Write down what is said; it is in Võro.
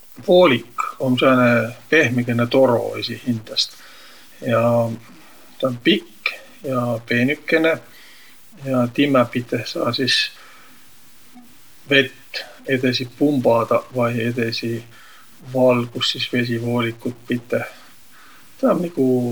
Voolik um sääne pehmegene toro esiqhindäst. Ja taa um pikk ja peenükene. Ja timmä piteh saa sis vett edesi pumbadaq vai edesi valgus sis vesi voolikut piteh. Tä um nigu